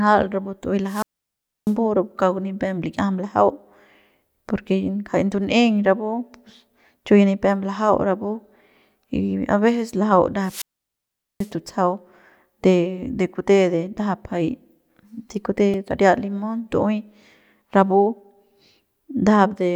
rapu tu'uey rapu kauk nipem lik'iajam lajau porque jay ndun'eiñ rapu chu ya nipem lajau rapu y a veces lajau ndajap tutsajau de kute de ndajap jay de kute saria limón tu'uey rapu ndajap de